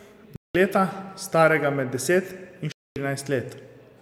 Dekleta, starega med deset in štirinajst let.